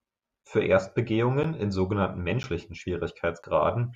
Für Erstbegehungen in sogenannten „menschlichen“ Schwierigkeitsgraden